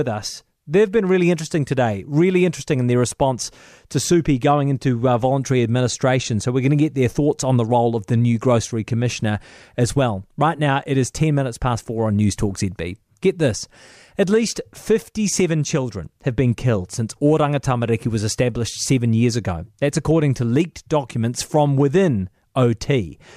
us They've been really interesting today, really interesting in their response to Supie going into uh, voluntary administration. So, we're going to get their thoughts on the role of the new grocery commissioner as well. Right now, it is 10 minutes past four on News Talk ZB. Get this at least 57 children have been killed since Oranga Tamariki was established seven years ago. That's according to leaked documents from within OT.